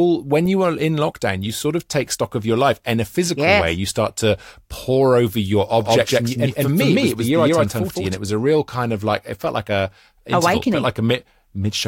all, when you are in lockdown, you sort of take stock of your life in a physical yes. way. You start to pore over your objects, and you, and for me, it was the year I turned forty, and it was a real kind of like it felt like a interval, awakening, like a mid mid show